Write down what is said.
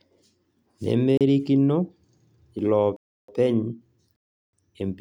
nemerikino ilopenye emmpira